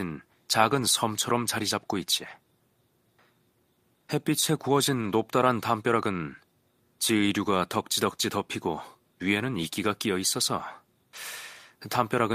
작은 섬처럼 자리 잡고 있지. 햇빛에 구워진 높다란 담벼락은 지의류가 덕지덕지 덮이고 위에는 이끼가 끼어 있어서 담벼락은